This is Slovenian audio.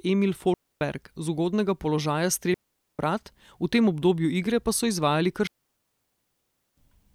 Emil Forsberg z ugodnega položaja streljal vrat, v tem obdobju igre pa so izvajali kar